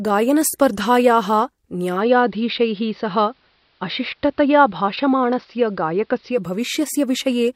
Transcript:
अखिलभारतीयगायनस्पर्धायाः न्यायाधीशैः सह अशिष्टतया भाषमाणस्य गायकस्य भविष्यस्य विषये